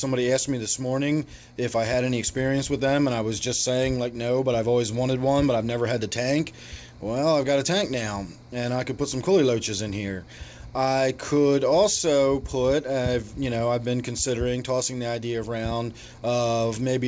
somebody ask me this morning if I had any experience with them, and I was just saying, like, no, but I've always wanted one, but I've never had the tank. Well, I've got a tank now, and I could put some coolie loaches in here. I could also put, I've, uh, you know, I've been considering tossing the idea around of maybe